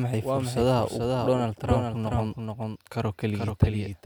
Waa maxay fursadaha uu Donald Trump ku noqon karo kaligii